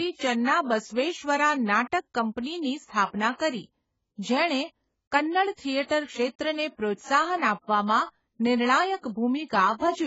ચન્નાબસવેશ્વરા નાટક કંપનીની સ્થાપના કરી, જેણે કન્નડ થિયેટર ક્ષેત્રને પ્રોત્સાહન આપવામાં નિર્ણાયક ભૂમિકા ભજવી.